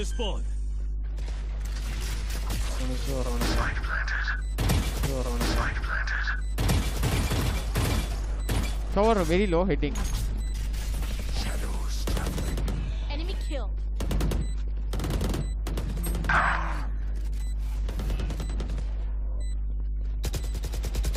spawn. He's Tower very low hitting. Enemy killed.